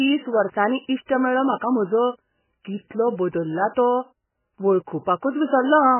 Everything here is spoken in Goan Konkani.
तीस वर्सांनी इश्ट मेळ्ळो म्हाका म्हजो, कितलो बदल्ला तो, वळखुपाकूच विसल्लों हांव.